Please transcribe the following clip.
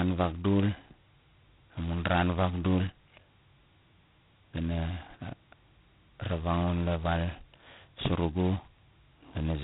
tan vagdul, amun ran vagdul ga na ravangon la val surugu ga na